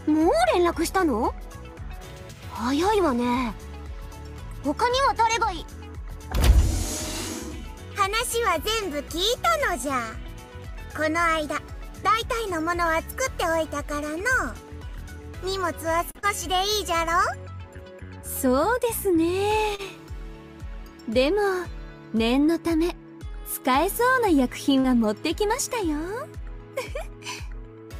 もう連絡したの早いわね他には誰がい話は全部聞いたのじゃこの間大体のものは作っておいたからの荷物は少しでいいじゃろそうですねでも念のため使えそうな薬品は持ってきましたよ